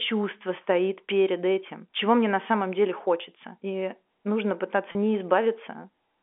чувство стоит перед этим, чего мне на самом деле хочется. И нужно пытаться не избавиться